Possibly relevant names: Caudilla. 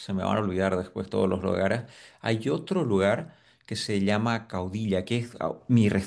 se me van a olvidar después todos los lugares. Hay otro lugar que se llama Caudilla, que es ah, mi